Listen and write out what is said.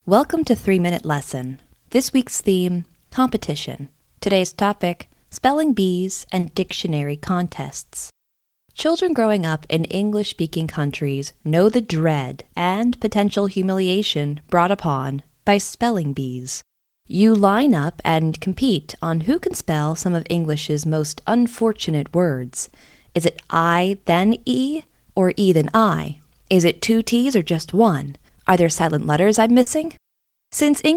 Welcome to 3 Minute Lesson. This week's theme competition. Today's topic spelling bees and dictionary contests. Children growing up in English speaking countries know the dread and potential humiliation brought upon by spelling bees. You line up and compete on who can spell some of English's most unfortunate words. Is it I then E or E then I? Is it two T's or just one? Are there silent letters I'm missing? Since